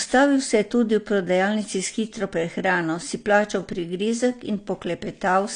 Ustavil se je tudi v prodajalnici s hitro prehrano, si plačal prigrizek in poklepetal s